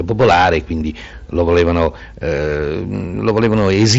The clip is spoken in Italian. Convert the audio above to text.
Popolare, quindi lo volevano, eh, lo volevano